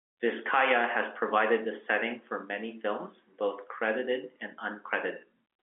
Vizcaya has provided the setting for many films, both credited and uncredited.